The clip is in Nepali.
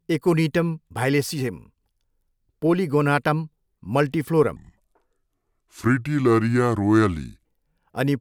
एकोनिटम भाइलेसियम, पोलिगोनाटम मल्टिफ्लोरम, फ्रिटिलरिया रोयली अनि